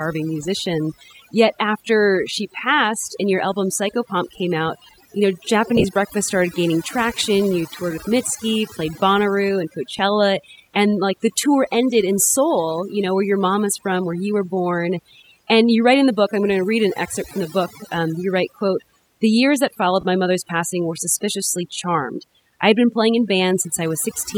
starving musician. Yet after she passed and your album Psychopomp came out, you know, Japanese Breakfast started gaining traction. You toured with Mitski, played Bonnaroo and Coachella. And like the tour ended in Seoul, you know, where your mom is from, where you were born. And you write in the book, I'm going to read an excerpt from the book book, um, you write, quote, the years that followed my mother's passing were suspiciously charmed. I had been playing in bands since I was 16,